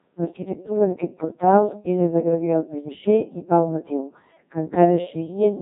L'arquitectura d'aquest portal era de Gabriel Pellicer i Pau Mateu, que encara seguien